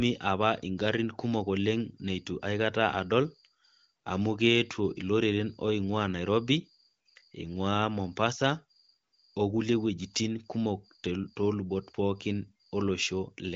appa ing'arin kumok neitu opa neitu aikata adol, amu keetwo iloreren oing'waa Nairobi, eing'uaa Mombasa, o kulie wuejitin kumok oo lubbot pookin ollosho le